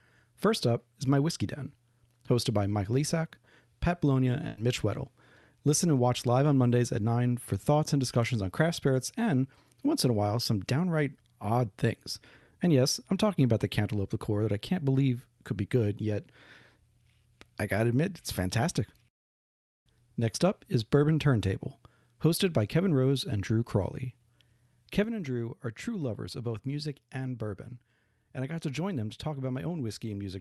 First up is My Whiskey Den, hosted by Mike Lisak, Pat Bologna, and Mitch Weddle, Listen and watch live on Mondays at 9 for thoughts and discussions on craft spirits and, once in a while, some downright odd things. And yes, I'm talking about the cantaloupe liqueur that I can't believe could be good, yet I gotta admit, it's fantastic. Next up is Bourbon Turntable, hosted by Kevin Rose and Drew Crawley. Kevin and Drew are true lovers of both music and bourbon, and I got to join them to talk about my own whiskey and music journey